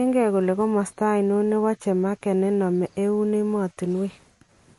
Tyengee kole komasta ainon nebo chemarket nename euun emotunwek